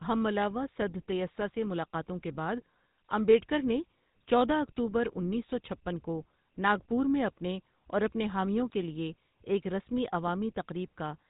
ہمّلاوا سدھتیسّا سے ملاقاتوں کے بعد، امبیڈکر نے چودہ اکتوبر انیس سو چھپن کو ناگپور میں اپنے اور اپنے حامیوں کے لیے ایک رسمی عوامی تقریب کا